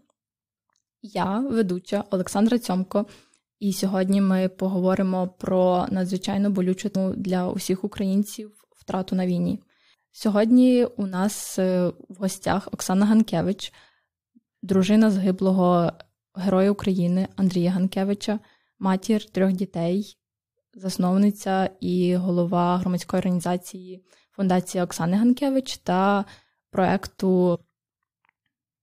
Я, ведуча Олександра Цьомко, і сьогодні ми поговоримо про надзвичайно болючу тему для усіх українців втрату на війні. Сьогодні у нас е, в гостях Оксана Ганкевич, дружина загиблого героя України Андрія Ганкевича, матір трьох дітей, засновниця і голова громадської організації Фундації Оксани Ганкевич та проекту